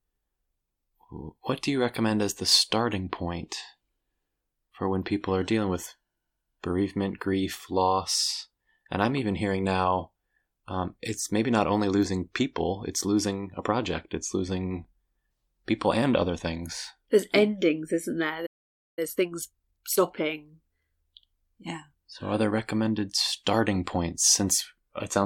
what do you recommend as the starting point for when people are dealing with bereavement, grief, loss? And I'm even hearing now um, it's maybe not only losing people, it's losing a project, it's losing people and other things. There's endings, isn't there? There's things stopping. Yeah. So, are there recommended starting points since it sounds